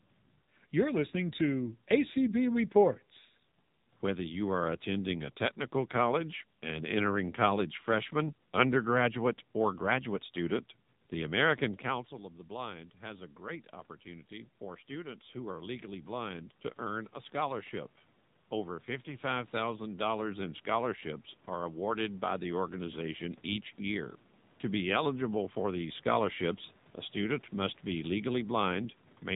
You're listening to ACB Reports. Whether you are attending a technical college, an entering college freshman, undergraduate, or graduate student, the American Council of the Blind has a great opportunity for students who are legally blind to earn a scholarship. Over $55,000 in scholarships are awarded by the organization each year. To be eligible for these scholarships, a student must be legally blind,